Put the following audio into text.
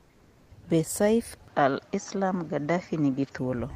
Be Saif al-Islam Gaddafi ni thuolo?